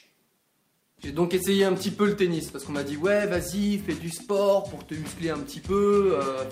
J'ai donc essayé un petit peu le tennis parce qu'on m'a dit ouais, vas-y, fais du sport pour te muscler un petit peu, euh,